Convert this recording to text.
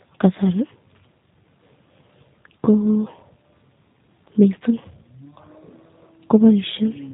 kasari ko mising koboisye